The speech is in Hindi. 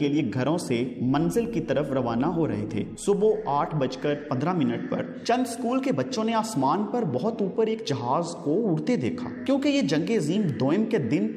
के लिए घरों से मंजिल की तरफ रवाना हो रहे थे सुबह आठ बजकर पंद्रह मिनट पर चंद स्कूल के बच्चों ने आसमान पर बहुत ऊपर एक जहाज को उड़ते देखा क्योंकि ये जंग अजीम दोम के दिन